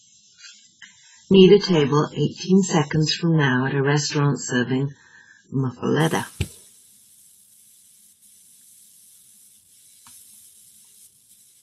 need a table eighteen seconds from now at a restaurant serving muffuletta